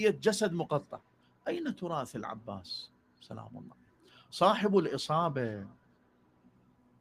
جسد مقطع أين تراث العباس سلام الله صاحب الإصابة